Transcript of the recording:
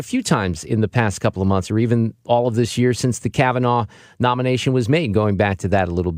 a few times in the past couple of months, or even all of this year since the Kavanaugh nomination was made, going back to that a little